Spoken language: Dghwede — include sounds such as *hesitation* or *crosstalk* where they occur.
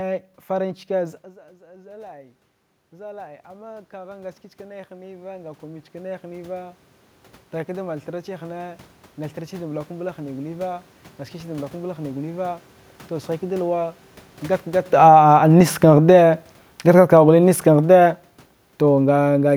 ai farinchike *hesitation* zɗa laɗ ai zɗa laɗai amma kagha ngaskichka nai hniva ngakumichkanai hniva dghaikada manthrachi hnee nga thrachida mbalkumbla hni goliva ngaskisskida mblakumbla hni guliva to sghikada luwa gatkagat nis chkan ghdee gatagat kagh gole nis chkan ghdee to nga